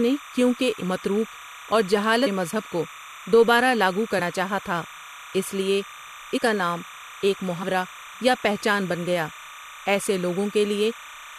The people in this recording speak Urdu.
نے کیونکہ متروک اور جہالت مذہب کو دوبارہ لاگو کرنا چاہا تھا اس لیے کا نام ایک محاورہ یا پہچان بن گیا ایسے لوگوں کے لیے کہ